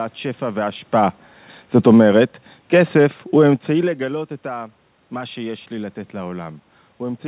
שפע והשפעה. זאת אומרת, כסף הוא אמצעי לגלות את ה... מה שיש לי לתת לעולם. הוא אמצעי